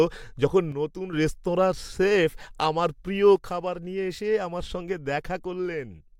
যখন নতুন রেস্তোরাঁর শেফ আমার প্রিয় খাবার নিয়ে এসে আমার সঙ্গে দেখা করলেন।